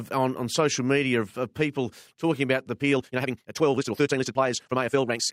on, on social media of, of, people talking about the peel, you know, having uh, 12 listed or 13 listed players from AFL ranks